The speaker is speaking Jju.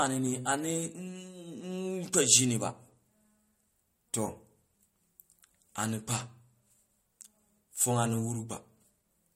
a̱ nun kpa̱ jji ni ba to a̱nu kpa, pfwong a nu̱ wruk ba,